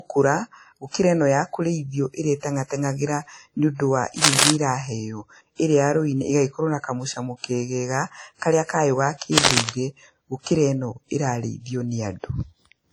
gũkũra, gũkĩra ĩno ya kũrĩithio ĩrĩa ĩtengatengagĩra nĩ ũndũ wa irio iria ĩraheo, ĩrĩa ya rũĩ-inĩ ĩgagĩkorwo na kamũcamo kegega karĩa kayo gakĩndũirĩ, gũkĩra ĩno ĩrarĩithio nĩ andũ.